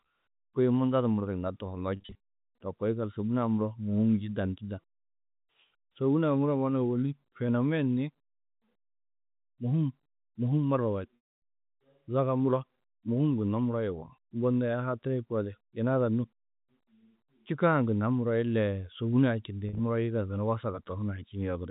Kôe munda du muro gunna tohunnó čî. To koo yikallu sôbun-ã muro mûhim jîdan jîdan. Sôbun-ã muro mannu ôwonni fênonem ni môhum môhum marra wahid. Zaga muro môhum gunnó muro yugó. Mbo nû aya hatirĩ koo di yina ada nû čîkã gunna muro ilee sôbun-ã čindi muro yigezu ni wasag a to hunã ha čîĩ yodiri.